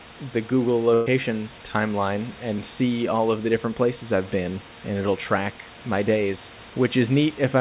the Google location timeline and see all of the different places I've been, and it'll track my days, which is neat if I